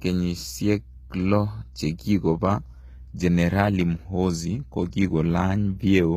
keyisiek lo chekikopa, jenerali Muhoozi kokikolayn vyeo